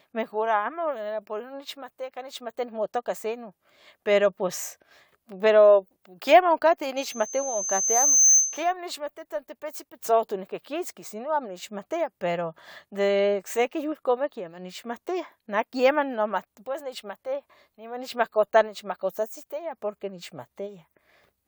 mejor amo por ica neh nechmahtia nimotocas ino, pero pos, pero queiemah, ocateh nechmohtia ua cateh amo, tli amo nechmohtia in tipitzi pitzotu nicquihquitzquis no amo nechmohtia, pero de ocsequi youlcameh quiemah nechmahtia, nah quiemah nimah pos nechmahtia nima nech tanimacotzahtziltia porque nechmahtiah.